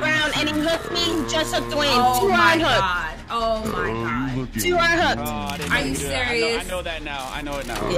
ground, and he hooked me, just hooked Dwayne. Oh Two my God. Oh my oh, God. Two iron hooked. Oh, are you serious? I know, I know, that now. I know it now.